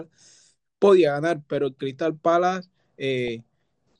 podía ganar, pero el Crystal Palace eh,